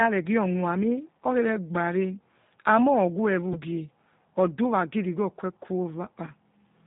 nukheyavegio ame okheregbare amor owewugie oduwenia girigho khowa